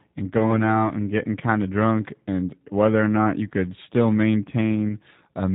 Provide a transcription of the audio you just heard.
and out and getting kind of drunk and whether or not you could still maintain a